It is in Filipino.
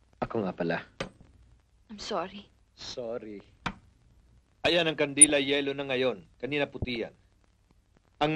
Ako nga pala. I'm sorry. Sorry. Ayan ang kandila, yelo na ngayon. Kanina puti yan. Ang